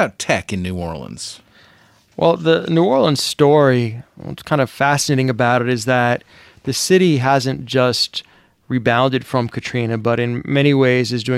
about tech in New Orleans. Well, the New Orleans story. What's kind of fascinating about it is that the city hasn't just rebounded from Katrina, but in many ways is doing